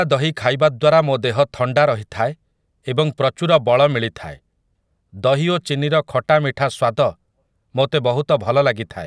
ଦହି ଖାଇବା ଦ୍ୱାରା ମୋ ଦେହ ଥଣ୍ଡା ରହିଥାଏ ଏବଂ ପ୍ରଚୁର ବଳ ମିଳିଥାଏ । ଦହି ଓ ଚିନିର ଖଟା ମିଠା ସ୍ୱାଦ ମୋତେ ବହୁତ ଭଲ ଲାଗିଥାଏ ।